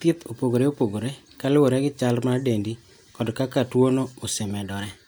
thieth opogore opogore, kaluwore gi chal mar dendi kod kaka tuwono osemedore.